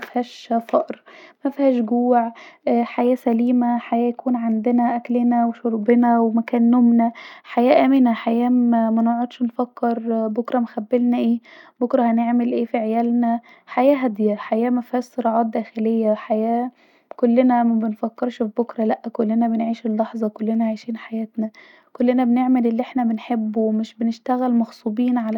مفيهاش فقر مفيهاش جوع ااا حياه سليمه حياه يكون عندنا اكلنا وشربنا ومكان نومنا حياه أمنه حياه منقعدش نفكر بكره مخبيلنا ايه بكره هنعمل ايه في عيالنا حياه هاديه حياه مفيهاش صراعات داخليه حياه كلنا مابنفكرش في بكره لا كلنا بنعيش اللحظه كلنا بنعيش حياتنا كلنا بنعمل الي احنا بنحبه ومش بنشنغل مغصوبين عشان